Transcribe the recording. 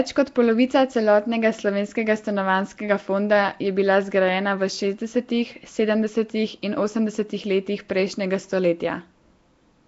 kot polovica celotnega slovenskega stanovanjskega fonda je bila zgrajena v šestdesetih, sedemdesetih in osemdesetih letih prejšnjega stoletja.